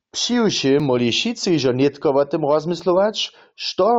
Přiwšěm móhli wšitcy hižo nětko wo tym rozmyslować, što